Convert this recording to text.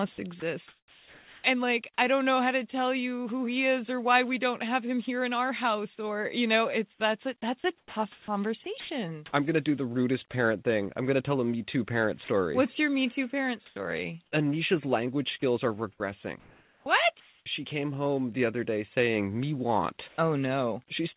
Mouse exists. And like, I don't know how to tell you who he is or why we don't have him here in our house or, you know, it's that's a that's a tough conversation. I'm going to do the rudest parent thing. I'm going to tell a Me Too parent story. What's your Me Too parent story? Anisha's language skills are regressing. What? She came home the other day saying, "Me want." Oh no. She's